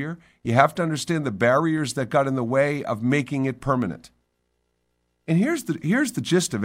You have to understand the barriers that got in the way of making it permanent. And here's the, here's the gist of